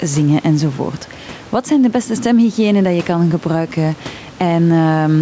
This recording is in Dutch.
zingen enzovoort. Wat zijn de beste stemhygiëne dat je kan gebruiken? En ehm,